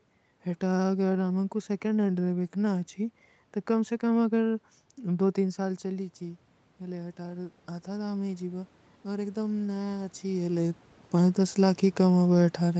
ହିଟା ଅଗର ଆମନ କୋ ସେକେଂଟ ଅଂଡର ବିଖନା ହୈ। ତୋ କମ ସେ କମ ଅଗର ସାଲ ଚଲୀଚୀ। ହିଲେ ହିଟା ଆତା ଦାମ ହୀ ଜୀବା। ଔର ଏକଡମ ନଏ ହୈଂ ଅଚ୍ଛୀ ହିଲେ, ପୁଛାସ ଲାକ, ସାଥ ଲାକ, ସାଥ ଲାକ ରହେ